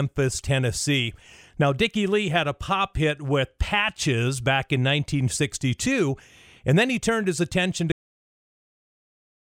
Memphis, Tennessee. Now, Dickie Lee had a pop hit with Patches back in 1962. And then he turned his attention to